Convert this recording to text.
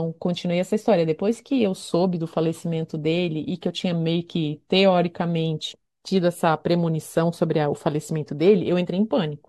não continuei essa história. Depois que eu soube do falecimento dele e que eu tinha meio que teoricamente tido essa premonição sobre a- o falecimento dele, eu entrei em pânico.